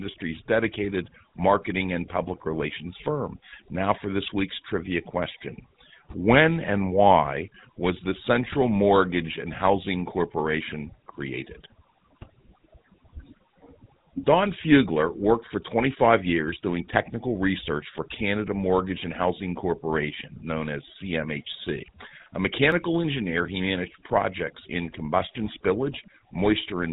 industry's dedicated marketing and public relations firm. Now for this week's trivia question. When and why was the Central Mortgage and Housing Corporation created? Don Fugler worked for 25 years doing technical research for Canada Mortgage and Housing Corporation, known as CMHC. A mechanical engineer, he managed projects in combustion spillage, moisture in